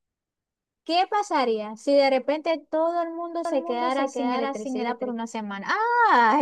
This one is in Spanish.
¿Qué pasaría si de repente todo el mundo se quedara sin electricidad por una semana? ¡Ay!